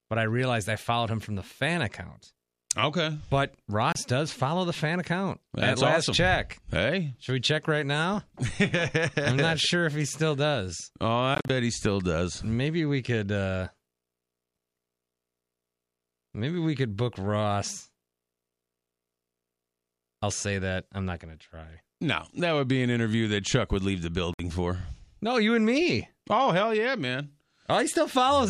but I realized I followed him from the fan account. Okay. But Ross does follow the fan account That's at last awesome. check. Hey. Should we check right now? I'm not sure if he still does. Oh, I bet he still does. Maybe we could uh maybe we could book Ross. I'll say that. I'm not gonna try. No, that would be an interview that Chuck would leave the building for. No, you and me. Oh hell yeah, man. Oh, he still follows